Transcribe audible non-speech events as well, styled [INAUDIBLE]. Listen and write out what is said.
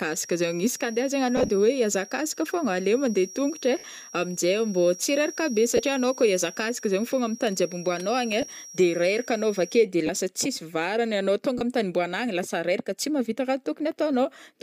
iazakazaka zegny iska andeha zagny anô de oe iazakazaka fôgna? Aleo mande tongôhatra ai, aminjay mbô tsy reraka be satria anô kô hiazakazaka zegny fogna ami tany jiaby hombanô ani ai, de [HESITATION] reraka anô avake de lasa tsisy varany anô tonga ami tany ombanao agny lasa reraka tsy mahavita ra tokony ataonô.